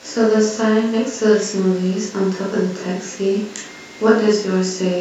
so the sign next to the smoothie on top of the taxi what does yours say